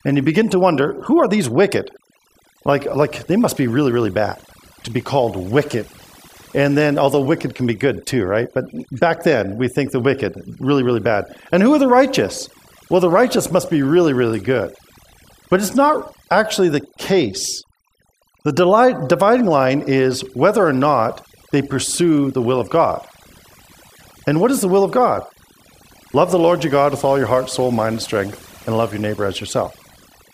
And you begin to wonder who are these wicked? Like, like they must be really, really bad to be called wicked. And then, although wicked can be good too, right? But back then, we think the wicked, really, really bad. And who are the righteous? Well, the righteous must be really, really good. But it's not actually the case. The dividing line is whether or not they pursue the will of God. And what is the will of God? Love the Lord your God with all your heart, soul, mind, and strength, and love your neighbor as yourself.